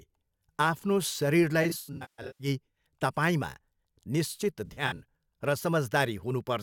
आफ्नो शरीरलाई सुन्नाका लागि तपाईँमा निश्चित ध्यान र समझदारी हुनुपर्छ।